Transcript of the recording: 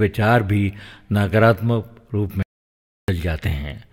विचार भी नकारात्मक रूप बदल जाते हैं